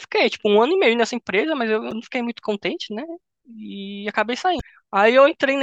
fiquei, tipo, um ano e meio nessa empresa, mas eu eu não fiquei muito contente, né? E acabei saindo. Aí eu entrei